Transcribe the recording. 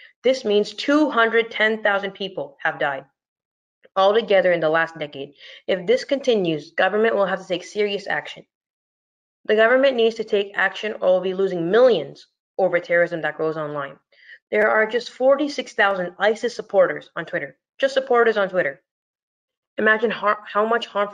This means 210,000 people have died altogether in the last decade. If this continues, government will have to take serious action. The government needs to take action or we'll be losing millions over terrorism that grows online. There are just 46,000 ISIS supporters on Twitter, just supporters on Twitter. Imagine har- how much harmful